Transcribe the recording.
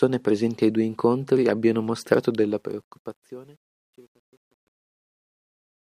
presenti ai due incontri abbiano mostrato della preoccupazione circa questa tematica.